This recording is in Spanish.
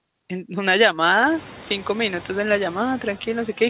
en una llamada, cinco minutos en la llamada, tranquilo, no sé qué, y